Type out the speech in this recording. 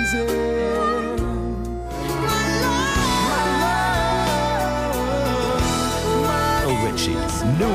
easy. Lionel Richie's new